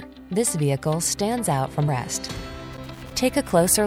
this vehicle stands out from rest. Take a closer